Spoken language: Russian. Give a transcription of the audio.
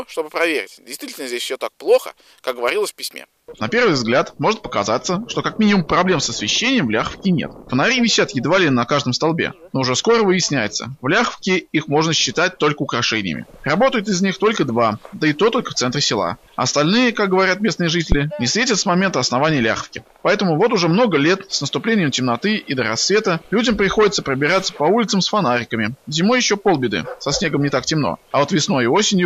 чтобы проверить, действительно здесь все так плохо, как говорилось в письме. На первый взгляд может показаться, что как минимум проблем с освещением в Ляховке нет. Фонари висят едва ли на каждом столбе, но уже скоро выясняется, в Ляховке их можно считать только украшениями. Работают из них только два, да и то только в центре села. Остальные, как говорят местные жители, не светят с момента основания Ляховки. Поэтому вот уже много много лет с наступлением темноты и до рассвета людям приходится пробираться по улицам с фонариками. Зимой еще полбеды, со снегом не так темно, а вот весной и осенью